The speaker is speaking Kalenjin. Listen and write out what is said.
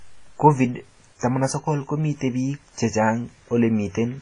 covid 19 komiti biik chechang olemiten